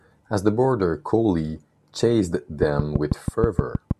as the border collie chased them with fervor.